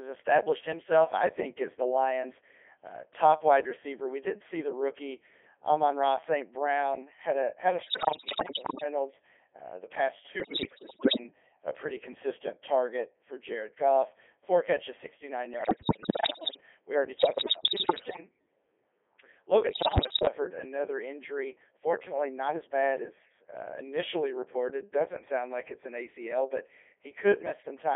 established himself, I think, as the Lions' uh, top wide receiver. We did see the rookie Amon-Ra St. Brown had a had a strong game, but Reynolds uh, the past two weeks has been a pretty consistent target for Jared Goff. Four catches, 69 yards in that one. We already talked about Peterson Logan Thomas suffered another injury. Fortunately, not as bad as uh, initially reported. Doesn't sound like it's an ACL, but he could miss some time